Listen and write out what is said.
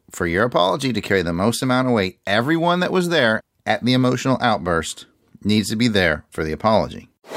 for your apology to carry the most amount of weight, everyone that was there at the emotional outburst needs to be there for the apology.